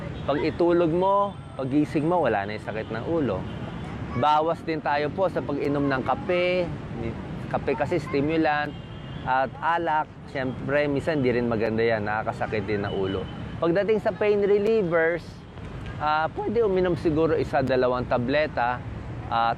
Pag itulog mo, pagising mo, wala na yung sakit ng ulo. Bawas din tayo po sa pag-inom ng kape. Kape kasi stimulant at alak. Siyempre, minsan di rin maganda yan. Nakakasakit din na ulo. Pagdating sa pain relievers, uh, pwede uminom siguro isa, dalawang tableta. Uh,